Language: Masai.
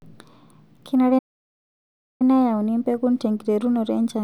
Kenare nayauni mpekun te nkiterunoto enchan